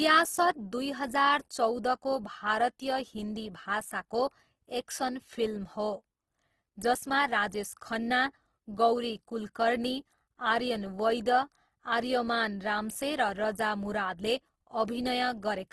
रियासत दुई हजार चौधको भारतीय हिन्दी भाषाको एक्सन फिल्म हो, जसमा राजेश खन्ना, गौरी कुलकर्णी, आर्यन वैद, आर्यमान रामसे र रजा मुरादले अभिनय गरेका